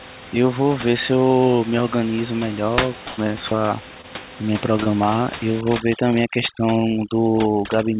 Eu vou ver se eu me organizo melhor, começo a me programar. Eu vou ver também a questão do gabinete,